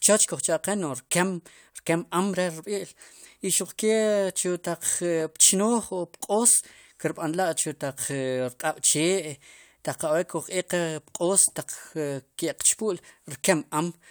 qchooch kuj cha'qe no'j rkem, rkem am re'rb'i' i xuq kee taq pchnooj o pq'oos kb'an la' chu taq rq'ab' chee taq are'kuj eek qe pq'oos ke'q chpu'l rkem am